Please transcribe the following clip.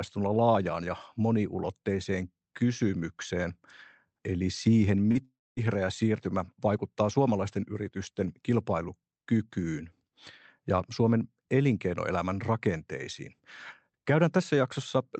ilmaistuna laajaan ja moniulotteiseen kysymykseen, eli siihen, miten vihreä siirtymä vaikuttaa suomalaisten yritysten kilpailukykyyn ja Suomen elinkeinoelämän rakenteisiin. Käydään tässä jaksossa